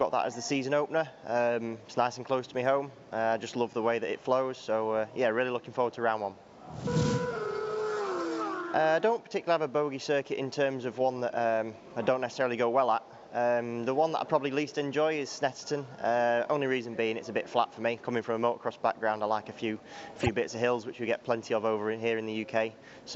got that as the season opener. Um, it's nice and close to me home. Uh, I uh, just love the way that it flows. So, uh, yeah, really looking forward to round one. Uh, I don't particularly have a bogey circuit in terms of one that um, I don't necessarily go well at. Um, the one that I probably least enjoy is Snetterton. Uh, only reason being it's a bit flat for me. Coming from a motocross background, I like a few few bits of hills, which we get plenty of over in here in the UK.